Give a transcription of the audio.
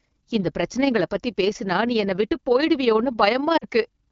இந்த பிரச்சனைங்கள பத்தி பேசுனா நீ என்ன விட்டு போயிடுவியோன்னு பயமா இருக்கு.